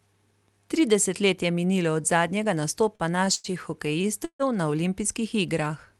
Trideset let je minilo od zadnjega nastopa naših hokejistov na olimpijskih igrah.